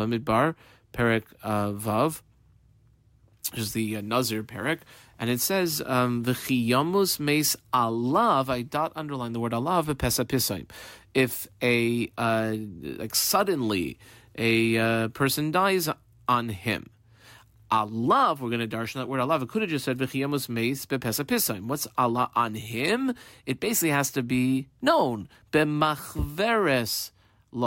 Bamidbar, Perek uh, Vav, which is the uh, Nazir Perek, and it says v'chiyamus um, meis alav. I dot underline the word alav pisa'im. If a uh, like suddenly a uh, person dies on him. Allah, we're going to darshan that word Allah. It could have just said v'chiyamus meis pisa'im." What's Allah on him? It basically has to be known bemachveres loy.